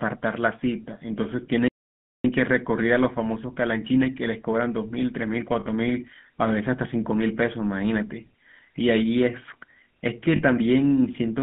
apartar la cita. Entonces tienen que recurrir a los famosos calanchines que les cobran dos mil, tres mil, cuatro mil, a veces hasta cinco mil pesos, imagínate. Y ahí es, es que también siento